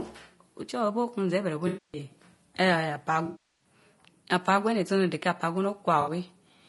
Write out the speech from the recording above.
Ochowor bu okunzée a abere bun ne eehn apaagwen apaa gwen ntso Okwa wee iterite he apaa gwen